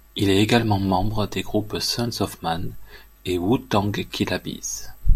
Il est également membre des groupes Sunz of Man et Wu-Tang Killa Bees.